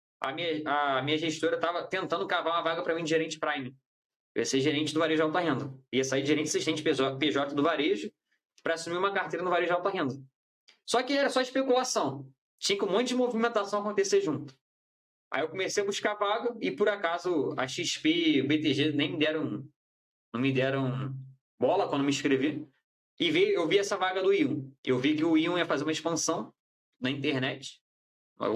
a minha, a minha gestora estava tentando cavar uma vaga para mim de gerente Prime. Eu ia ser gerente do varejo de alta renda. ia sair de gerente assistente PJ do varejo para assumir uma carteira no varejo de alta renda. Só que era só especulação. Tinha que um monte de movimentação acontecer junto. Aí eu comecei a buscar vaga e por acaso a XP e o BTG nem me deram, não me deram bola quando me inscrevi. E vi, eu vi essa vaga do Ion. Eu vi que o Ion ia fazer uma expansão na internet, algum